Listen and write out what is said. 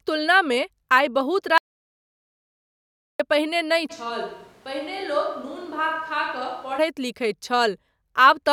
तुलनामे आइ बहुत जे पहिने नहि छल, पहिने लोक नून भात खा कऽ पढ़ैत लिखैत छल, आब